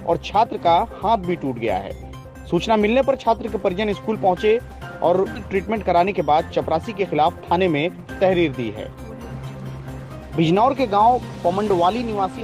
और छात्र का हाथ भी टूट गया है सूचना मिलने पर छात्र के परिजन स्कूल पहुंचे और ट्रीटमेंट कराने के बाद चपरासी के खिलाफ थाने में तहरीर दी है बिजनौर के गांव पमंडवाली निवासी